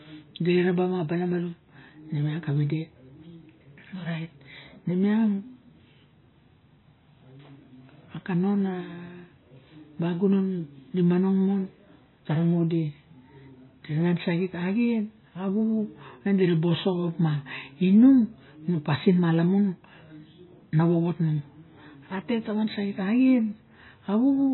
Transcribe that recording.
di eraba ma balamalum remiang kawide inemiang a baginon di mamonong mon tarango di dira nan saxit axien a xaxu taba osoxo opa inung pasin malamun na wowo inung tet na wan sait axuxu